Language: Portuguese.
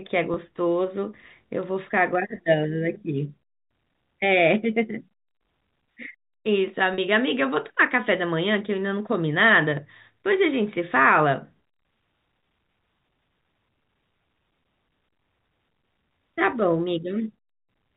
que é gostoso. Eu vou ficar aguardando aqui. É. Isso, amiga. Amiga, eu vou tomar café da manhã, que eu ainda não comi nada. Depois a gente se fala. Tá bom, amiga.